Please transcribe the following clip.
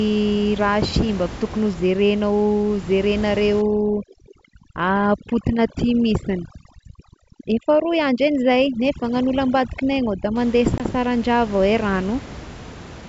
raha simba tokogny ho jeregnao jeregnareo apotigny aty mihisiny, efa roy andro agny zey nefa ny agn'olo ambadikignay da mandeha sasa rahandraha avao i ragno.